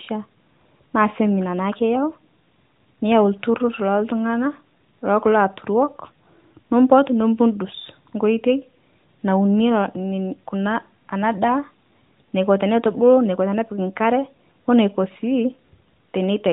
pisha, naa semina naake iyau, niyau lturur looltung'ana lookulo aaturok, nipot nipudus koitei, nauni nin kuna ana daa, neiko teneitubulu, neiko tenepik nkare, oneko si tenetai